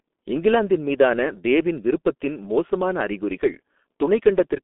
இங்கிலாந்தின் மீதான தேவின் விருப்பத்தின் மோசமான அறிகுறிகள் துணைக் கண்டத்திற்கு